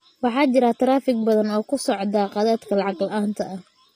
Waxaa jira taraafig badan oo ku socda khadadka lacag-la'aanta ah.